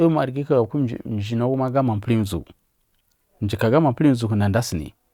uku marghi mju nagum aga manpalwu uzu mjiku aga man piliu uzuku nada asini